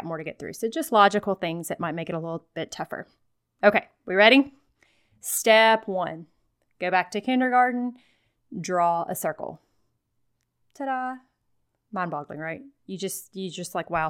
more to get through so just logical things that might make it a little bit tougher okay we ready step one go back to kindergarten draw a circle ta-da mind boggling, right? You just, you just like, wow,